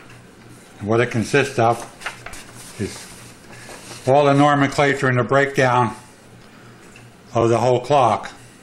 And what it consists of is all the nomenclature and the breakdown of the whole clock.